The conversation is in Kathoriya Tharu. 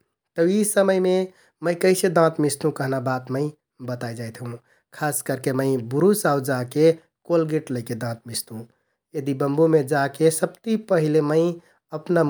। तौ यि समयमे मै कैसे दाँत मिस्तुँ कहना बात मै बताइ जाइत हुँ । खास करके मै बुरुस आउ जाके कोलगेट लैके दाँत मिस्तुँ । यदि बम्बुमे जाके सबति पहिले मै अपना